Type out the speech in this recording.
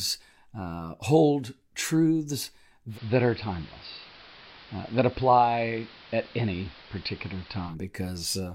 uh, hold truths that are timeless, uh, that apply at any particular time, because uh,